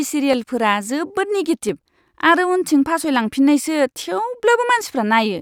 सिरियेलफोरा जोबोद निगेटिभ आरो उनथिं फासयलांफिन्नायसो थेवब्लाबो मानसिफ्रा नायो!